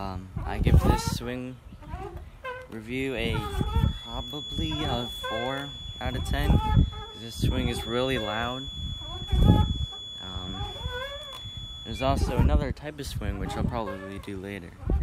Um, I give this swing review a probably a 4 out of 10. This swing is really loud. Um, there's also another type of swing which I'll probably do later.